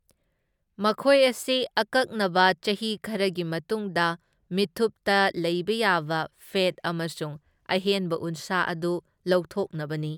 ꯃꯈꯣꯏ ꯑꯁꯤ ꯑꯀꯛꯅꯕ ꯆꯍꯤ ꯈꯔꯒꯤ ꯃꯇꯨꯡꯗ ꯃꯤꯠꯊꯨꯞꯇ ꯂꯩꯕ ꯌꯥꯕ ꯐꯦꯠ ꯑꯃꯁꯨꯡ ꯑꯍꯦꯟꯕ ꯎꯟꯁꯥ ꯑꯗꯨ ꯂꯧꯊꯣꯛꯅꯕꯅꯤ꯫